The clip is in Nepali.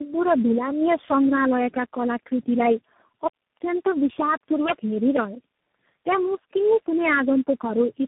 र धुलाम्य सङ्ग्रहालयका कलाकृतिलाई अत्यन्त विषादपूर्वक हेरिरहेँ। त्यहाँ मुस्किलले कुनै आगन्तुकहरू